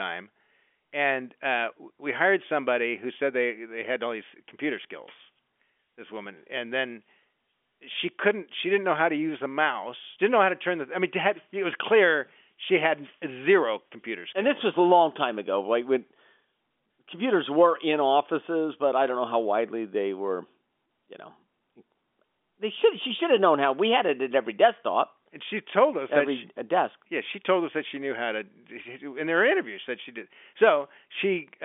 time, and uh, we hired somebody who said they they had all these computer skills. This woman, and then she couldn't. She didn't know how to use a mouse. Didn't know how to turn the. I mean, it was clear she had zero computer skills. And this was a long time ago. Like when computers were in offices, but I don't know how widely they were. You know, they should. She should have known how. We had it at every desktop. And she told us every that she, a desk. Yeah, she told us that she knew how to. In her interview, she said she did. So she